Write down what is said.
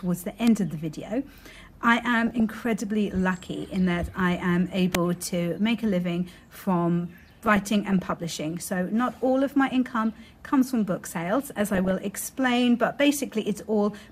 towards the end of the video. I am incredibly lucky in that I am able to make a living from writing and publishing. So not all of my income comes from book sales, as I will explain, but basically it's all